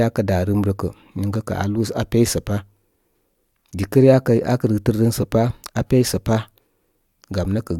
ryə dá rɨm rə kəl niŋkə kə kə aa lúú aa lúúsə apeysə pá. Dikə ryə akə rɨtə rɨn kə niŋkə a lúúsə apeysə pá. Dikə ryə akə rɨtərɨn sə pá aa peysə pá. Gam nə kə